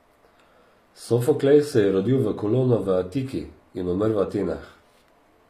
Sofoklej se je rodil v Kolonu v Atiki in umrl v Atenah.